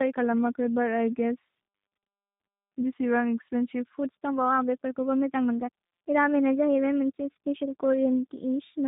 Try कलम कोइ, but I guess, this even expensive foods तो मोज अबे प्रएलेच्तिओनेम्। मे जनेम् मन्ग। इ रमेन् अज हेवे, मेन्से स्पेचिअल् कोर्यन् कि इश्,